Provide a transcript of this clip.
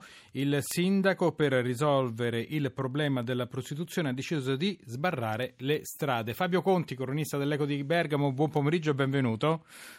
il sindaco per risolvere il problema della prostituzione ha deciso di sbarrare le strade. Fabio Conti, coronista dell'Eco di Bergamo, buon pomeriggio e benvenuto.